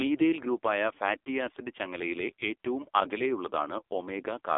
methyl group ആയ fatty acid ചങ്ങലയിലെ ഏറ്റവും അകലെയുള്ളതാണ് ഒമേഗ